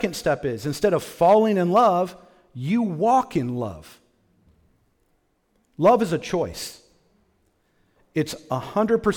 step is instead of falling in love, you walk in love. Love is a choice, it's 100%